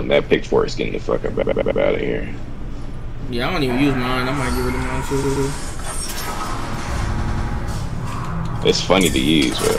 That is getting the fuck up out of here. Yeah, I don't even use mine. I might get rid of mine too. It's funny to use, but